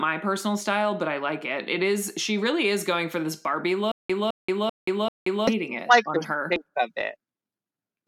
my personal style, but I like it. It is she really is going for this Barbie look hating it like on her. Of it.